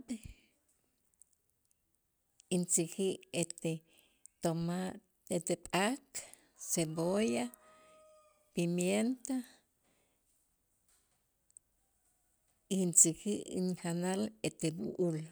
intzäjä' ete toma ete p'ak, cebolla, pimienta, intzäjä' injanal ete b'u'ul.